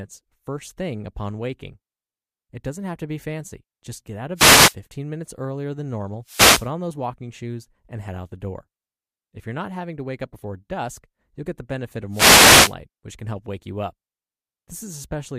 minutes first thing upon waking. It doesn't have to be fancy. Just get out of bed 15 minutes earlier than normal, put on those walking shoes, and head out the door. If you're not having to wake up before dusk, you'll get the benefit of morning sunlight, which can help wake you up. This is especially